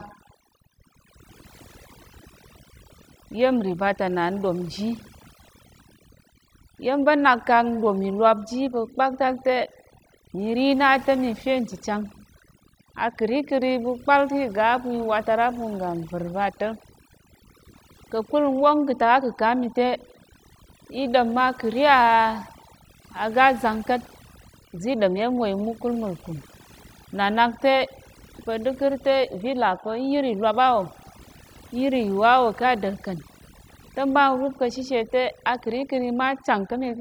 Iya̱m nrì va ta na n ɗom ji. Iya̱m va̱ nak kang n ɗom ìlwap ji pa̱ kpaktak te, mi ri na te mi fe nchichang, akərikəri ɓu kpál te i ga á ɓu i watar á ɓu ngga nvər va ta̱, ka̱kul n wóng ka̱ tak ákəka mi te, i ɗem akəri a a gá zang ka̱t, uzi i ɗəm iya̱m wò imwúlkúmwùlkù nna nak te pá ɗekər te, uvi i là pa̱ í yír ìlwap á wò, í yír ìyu á wò ká̱ adəlkən, te m ɓa n rúp ka̱ shishe te, akəríkəri ma chàng ká̱ mi